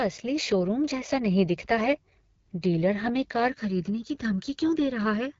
असली शोरूम जैसा नहीं दिखता है। डीलर हमें कार खरीदने की धमकी क्यों दे रहा है?